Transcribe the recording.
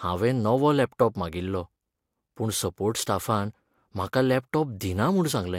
हांवें नवो लॅपटॉप मागिल्लो पूण सपोर्ट स्टाफान म्हाका लॅपटॉप दिना म्हूण सांगलें.